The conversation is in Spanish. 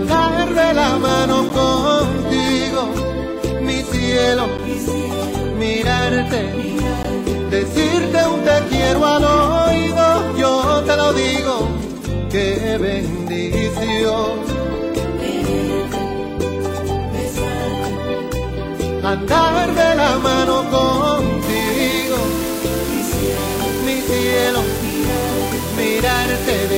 andar de la mano contigo, mi cielo, mirarte, decirte un te quiero al oído, yo te lo digo qué bendición. Andar de la mano contigo, mi cielo, mi cielo, mirarte,